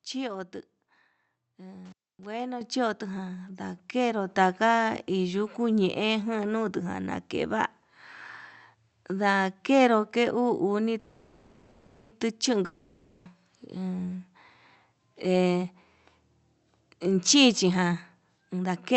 chiutu ha nguenu chiutu ján ndakeru taka iin yuku ñe'e januta nakeva'a ndakeru ke uu unitu chunkuján, he he chichiján undakenro